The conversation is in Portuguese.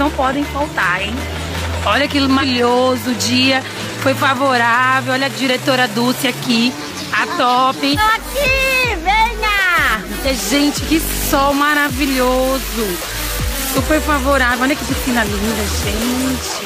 não podem faltar, hein? Olha que maravilhoso dia. Foi favorável. Olha a diretora Dulce aqui, a top. Ei, eu aqui, venha! gente, que sol maravilhoso. Super favorável. Olha que piscina linda, gente.